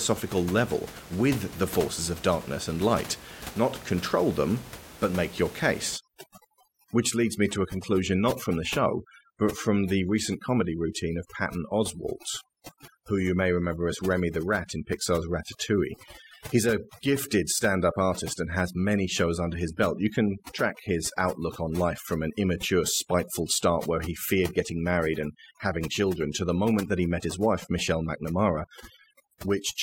philosophical level with the forces of darkness and light, not control them, but make your case. Which leads me to a conclusion not from the show, but from the recent comedy routine of Patton Oswalt who you may remember as Remy the Rat in Pixar's Ratatouille. He's a gifted stand up artist and has many shows under his belt. You can track his outlook on life from an immature, spiteful start where he feared getting married and having children to the moment that he met his wife, Michelle McNamara, which